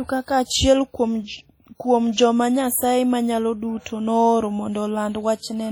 kaka achiel kuom joma Nyasaye Manyalo Duto nooro mondo oland wachne